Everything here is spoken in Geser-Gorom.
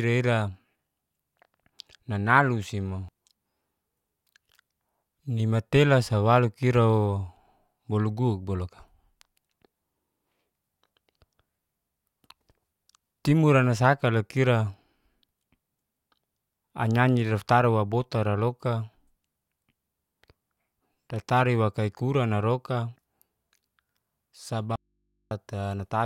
ira nanalu'si mo, nimatela sa walo ira'o bologuk bologuk bolo. Timur ranasaka loka ra anyi-anyira fataru wa bota'ra loka. tatari wa kaikura naroka sabafwara'te natagi